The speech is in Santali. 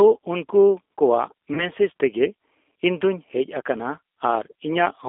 ᱩᱱᱠᱩ ᱠᱚᱣᱟᱝ ᱢᱮᱥᱮᱡᱽ ᱛᱮᱜᱮ ᱤᱧᱫᱚᱧ ᱦᱮᱡ ᱟᱠᱟᱱᱟ ᱟᱨ ᱤᱧᱟᱹᱜ